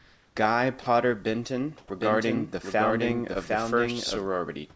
Guy Potter Benton regarding the founding of the first sorority